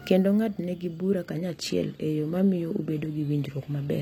Kendo ng’adnegi bura kanyachiel e yo ma miyo ubedo gi winjruok maber.